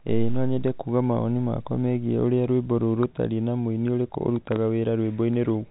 Ĩĩ, no nyende kũiga mawoni makwa megiĩ ũrĩa rwĩmbo rũu rũtariĩ na mũini ũrĩkũ ũrutaga wĩra rwĩmbo-inĩ rũu.